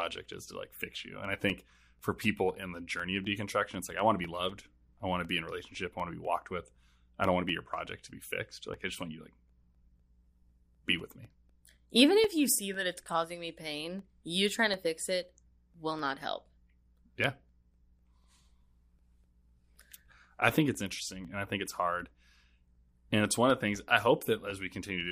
project is to like fix you. And I think for people in the journey of deconstruction. It's like I want to be loved. I want to be in a relationship. I want to be walked with. I don't want to be your project to be fixed. Like I just want you to like be with me. Even if you see that it's causing me pain, you trying to fix it will not help. Yeah. I think it's interesting and I think it's hard. And it's one of the things I hope that as we continue to do